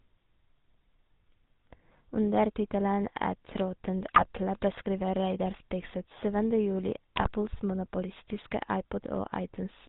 Under tittelen «Et råttent eple» beskriver Reidar Spigseth 7. juli Apples monopolistiske iPod- og